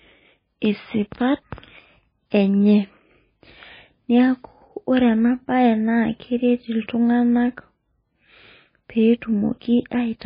sipat enye neaku ore enabae na keret ltunganak petumoki